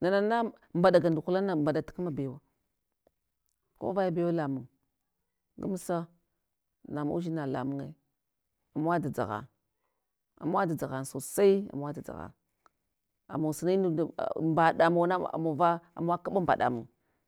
na na na mɓaɗa gunduhulan mɓaɗa gatkina bewa, ko vaya bewa lamun. Gamsa namau udzina lamunye, amawa dza ghan amawa dza ghan sosai amawa dza ghan, amou sunanun da a mbaɗamana na am amawava, amawa kaɓa mɓaɗa mun